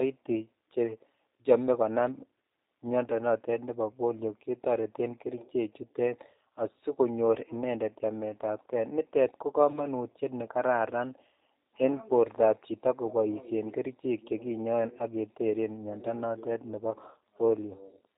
soiti chechome konam miondo notet nebo polio ketoreten keriche chutet asikonyor inendet chametabke, nitet ko komonutiet nekararan en bortab chito koboishen kerichek chekinyoen ak keteren miondo notet nebo polio.